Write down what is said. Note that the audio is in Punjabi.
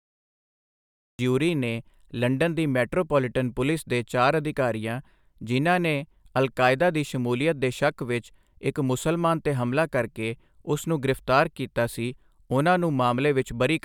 ਜਿਊਰੀ ਨੇ ਲੰਡਨ ਦੀ ਮੈਟਰੋਪੋਲੀਟਨ ਪੁਲਿਸ ਦੇ ਚਾਰ ਅਧਿਕਾਰੀਆਂ, ਜਿਹਨਾਂ ਨੇ ਅਲ ਕਾਇਦਾ ਦੀ ਸ਼ਮੂਲੀਅਤ ਦੇ ਸ਼ੱਕ ਵਿੱਚ ਇੱਕ ਮੁਸਲਮਾਨ 'ਤੇ ਹਮਲਾ ਕਰ ਕੇ ਉਸ ਨੂੰ ਗ੍ਰਿਫਤਾਰ ਕਿਤਾ ਸੀ, ਉਹਨਾਂ ਨੂੰ ਮਾਮਲੇ ਵਿੱਚ ਬਰੀ